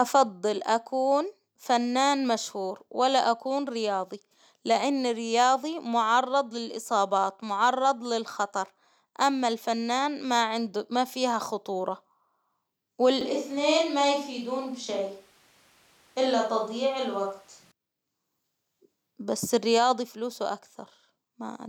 أفضل أكون فنان مشهور، ولا أكون رياضي، لإن الرياضي معرض للإصابات معرض للخطر، أما الفنان ما عنده ، ما فيها خطورة، والإثنين ما يفيدون بشيء، إلا تضييع الوقت بس الرياضي فلوسه اكثر، ما